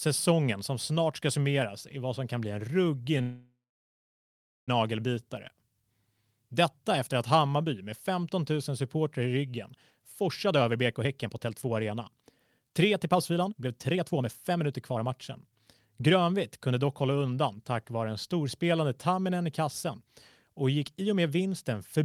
Säsongen som snart ska summeras i vad som kan bli en ruggig nagelbitare. Detta efter att Hammarby med 15 000 supportrar i ryggen forsade över BK Häcken på Tele2 Arena. 3 till pausvilan blev 3-2 med 5 minuter kvar av matchen. Grönvitt kunde dock hålla undan tack vare en storspelande Tamminen i kassen och gick i och med vinsten